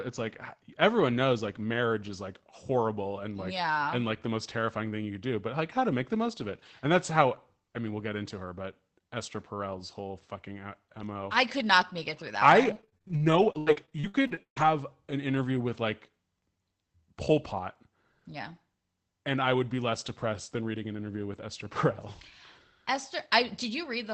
It's like everyone knows like marriage is like horrible and like yeah. and like the most terrifying thing you could do, but like how to make the most of it. And that's how I mean we'll get into her, but Esther Perel's whole fucking mo. I could not make it through that. I know, like you could have an interview with like Pol Pot. Yeah. And I would be less depressed than reading an interview with Esther Perel. Esther, I did you read the